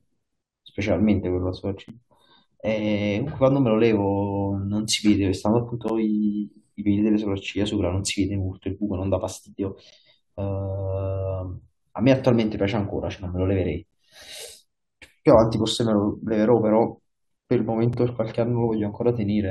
Specialmente quello a soggetto. E comunque quando me lo levo non si vede, stando appunto i, i peli delle sopracciglia sopra, non si vede molto il buco, non dà fastidio. Ehm, a me attualmente piace ancora, cioè non me lo leverei. Più avanti forse me lo leverò, però per il momento per qualche anno lo voglio ancora tenere,